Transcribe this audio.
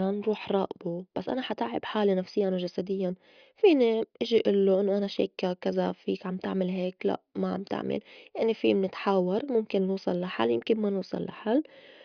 مسلاً روح رائبو بس أنا حا تعّب حالي نفسيّاً وجسديّاً فيني إجي إلّو إنّو أنا شاكّة كزا فيك عم تعمل هيك لأ ما عم تعمل يعني في منتحاور مُمكن نوصل لا حل يمكن ما نوصل لحل،